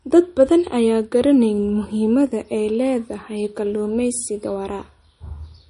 Dad badan ayaan garaneyn muhiimada ay leedahay kalluumeysiga waara.